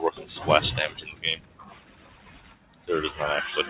work on splash damage in the game. There it is not actually.